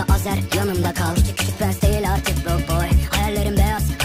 azer yanımda kal. Küçük küçük prens